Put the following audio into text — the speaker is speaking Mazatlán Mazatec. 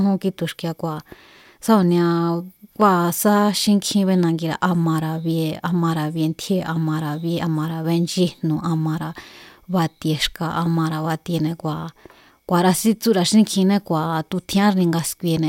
ñáíjún kí tu̱xki̱e̱a̱, sa ku̱nia kua̱ sá xínkjí benangira̱ a mara̱ bie a mara̱ bie ntjíée̱ a mara̱ bíé a mara̱ benchí jnu̱ a mara̱ batie xka̱ a mara̱ batiene̱ kua̱ ku̱a̱ra̱sín tsúra̱ xínkjiné kua̱ tu̱ tjián-árni nga sku̱i̱e̱ne̱